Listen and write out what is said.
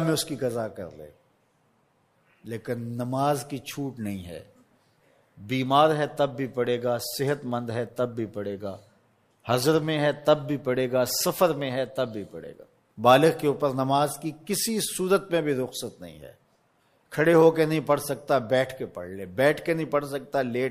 में उसकी गजा कर ले लेकिन नमाज की छूट नहीं है बीमार है तब भी पड़ेगा सेहतमंद है तब भी पड़ेगा हजर में है तब भी पड़ेगा सफ़र में है तब भी पड़ेगा बालग के ऊपर नमाज की किसी सूरत में भी रुख्सत नहीं है खड़े होके नहीं पढ़ सकता बैठ के पढ़ ले बैठ के नहीं पढ़ सकता लेट